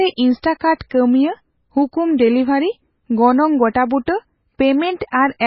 ᱤᱱᱥᱴᱟᱠᱟᱨᱴᱮ ᱠᱟᱹᱢᱤᱭᱟ, ᱦᱩᱠᱩᱢ, ᱰᱮᱞᱤᱵᱷᱟᱨᱤ, ᱜᱚᱱᱚᱝ ᱜᱚᱴᱟᱵᱩᱴᱟᱹ, ᱯᱮᱢᱮᱱᱴ ᱟᱨ